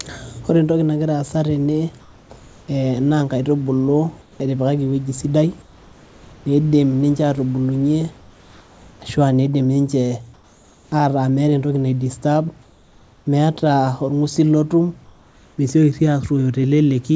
ore entoki nagira aasa tene naa inkaitubulu etipikaki ewueji sidai nidim ninche atubulunyie ashua nidim ninche ata meeta entoki nae disturb meeta orng'usil lotum mesioki sii arruoyo teleleki